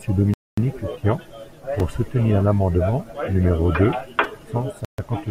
Dominique Tian, pour soutenir l’amendement numéro deux cent